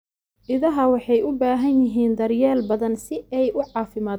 Idaha waxay u baahan yihiin daryeel badan si ay u caafimaad